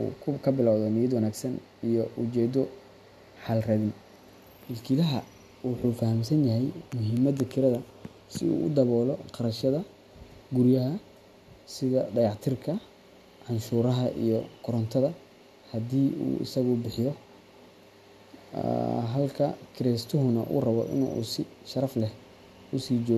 uu ka bilowdo niyad wanaagsan iyo ujeeddo xal raadin. Milkiilaha wuxuu fahamsan yahay muhiimadda kirada si uu u daboolo kharashyada guryaha, sida dayactirka, canshuuraha, iyo korontada haddii uu isagu bixiyo, halka kiraystuhuna uu rabo in uu si sharaf leh u sii joogo